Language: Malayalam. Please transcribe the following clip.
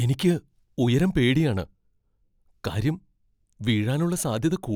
എനിക്ക് ഉയരം പേടിയാണ്, കാര്യം വീഴാനുള്ള സാധ്യത